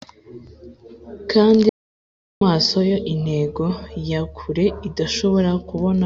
kandi amaso ye intego ya kure idashobora kubona,